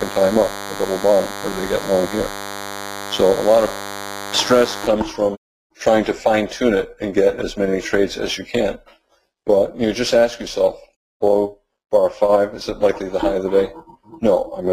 time up, a double bottom, or do they get long here? So a lot of stress comes from trying to fine-tune it and get as many trades as you can. But you just ask yourself, below bar 5 is it likely the high of the day? No, I'm going